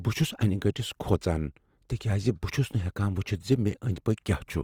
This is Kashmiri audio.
بہٕ چھس انِہ گٔٹِس کھوژان تکیازِ بہٕ چُھس نہٕ ہیکان ؤچھتھ ز مےٚ أنٛدۍ پٔکھۍ کیاہ چھ۔